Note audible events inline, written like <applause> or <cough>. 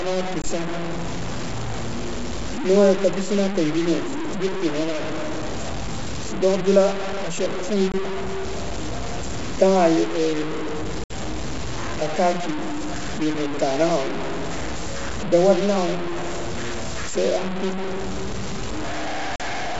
ama pisa nongyei ko bisina kin gimyes guk pinung laghai. Dok dula a shok puut dangha ye <hesitation> a kai ki, yegu kaananghawu, da watna wu, sai am kuk